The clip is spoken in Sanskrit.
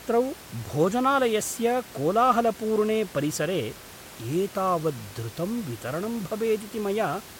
भोजनालयस्य कोलाहलपूर्णे परिसरे एतावत् द्रुतं वितरणम् भवेदिति मया